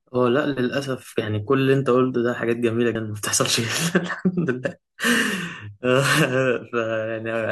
اه لا للأسف يعني كل اللي انت قلته ده حاجات جميلة ما بتحصلش الحمد لله ف يعني